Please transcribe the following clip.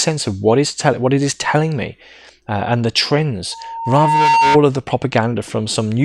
sense of what, is what it is telling me uh, and the trends rather than all of the propaganda from some news